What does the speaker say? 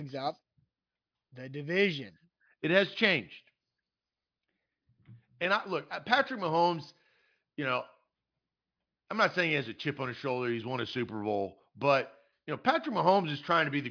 up the division. It has changed. And I look, uh, Patrick Mahomes, you know, I'm not saying he has a chip on his shoulder. He's won a Super Bowl, but you know, Patrick Mahomes is trying to be the